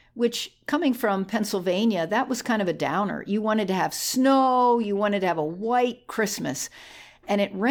which coming from Pennsylvania, that was kind of a downer. You wanted to have snow, you wanted to have a white Christmas, and it